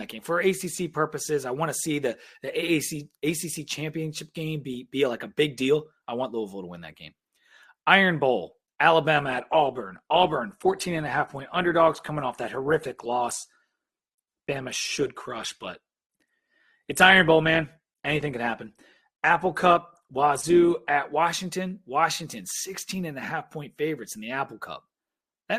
that game for acc purposes i want to see the the AAC, acc championship game be be like a big deal i want louisville to win that game iron bowl Alabama at Auburn. Auburn, 14 and a half point underdogs coming off that horrific loss. Bama should crush, but it's Iron Bowl, man. Anything can happen. Apple Cup, Wazoo at Washington. Washington, 16 and a half point favorites in the Apple Cup. That